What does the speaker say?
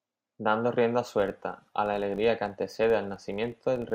Dando rienda suelta a la alegría que antecede al nacimiento del